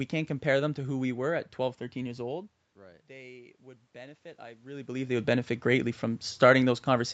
can't compare them to who we were at 12 13 years old right they would benefit i really believe they would benefit greatly from starting those conversations